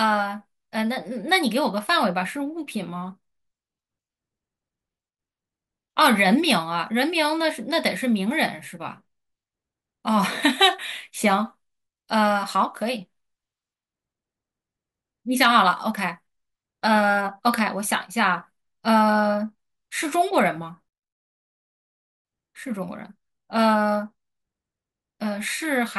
呃，呃，那那你给我个范围吧，是物品吗？哦，人名啊，人名那是那得是名人是吧？哦，行，呃，好，可以，你想好了，OK，呃，OK，我想一下啊，呃，是中国人吗？是中国人。呃，呃，是